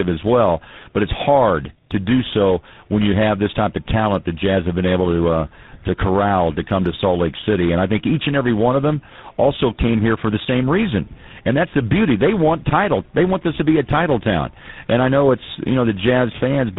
as well. But it's hard to do so when you have this type of talent that Jazz have been able to uh, to corral to come to Salt Lake City. And I think each and every one of them also came here for the same reason. And that's the beauty. They want title. They want this to be a title town. And I know it's you know the Jazz fans